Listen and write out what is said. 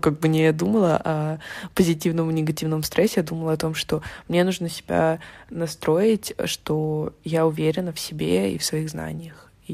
как бы не думала о позитивном и негативном стрессе, я думала о том, что мне нужно себя настроить, что я уверена в себе и в своих знаниях.